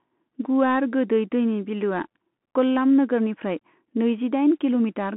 गुवार गोदै दैनि बिलोआ, कल्लाम नोगोरनिफ्राय नैजिदाइन किल'मिटार